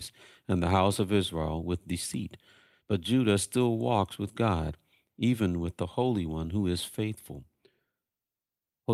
and the house of Israel with deceit. But Judah still walks with God, even with the Holy One who is faithful.